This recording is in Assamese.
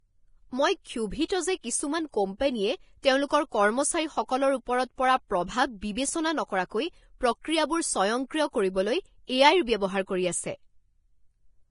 মই ক্ষোভিত যে কিছুমান কোম্পানীয়ে তেওঁলোকৰ কৰ্মচাৰীসকলৰ ওপৰত পৰা প্ৰভাৱ বিবেচনা নকৰাকৈ প্ৰক্ৰিয়াবোৰ স্বয়ংক্ৰিয় কৰিবলৈ এ আই ৰ ব্যৱহাৰ কৰি আছে।